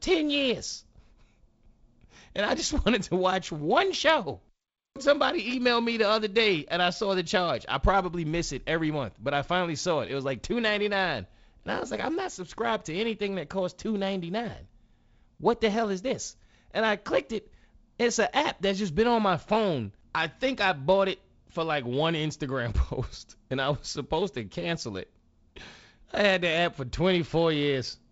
10 years. And I just wanted to watch one show. Somebody emailed me the other day and I saw the charge. I probably miss it every month, but I finally saw it. It was like $2.99. And I was like, I'm not subscribed to anything that costs $2.99. What the hell is this? And I clicked it. It's an app that's just been on my phone. I think I bought it for like one Instagram post and I was supposed to cancel it. I had the app for 24 years.